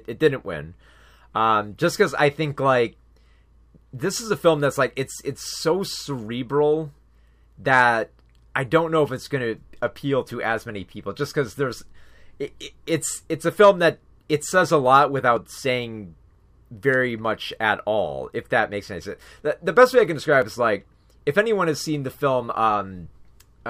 it didn't win. Um, just because I think, like, this is a film that's like it's it's so cerebral that I don't know if it's gonna appeal to as many people just because there's it, it's it's a film that it says a lot without saying very much at all if that makes sense the, the best way i can describe is like if anyone has seen the film um